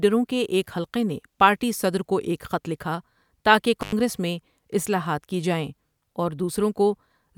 کے ایک حلقے نے پارٹی صدر کو ایک خط لکھا تاکہ کانگریس میں اصلاحات کی جائیں اور دوسروں کو